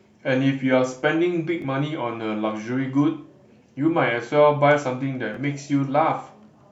and if you're spending big money on a luxury good you might as well buy something that makes you laugh